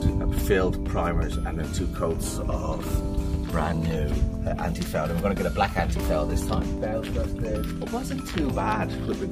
filled primers, and then two coats of brand new uh, anti-fouler. We're going to get a black anti-foul this time. It wasn't too bad with